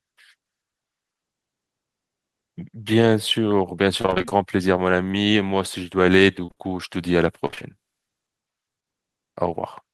Bien sûr, bien sûr, avec grand plaisir, mon ami. Moi aussi, je dois aller. Du coup, je te dis à la prochaine. Au revoir.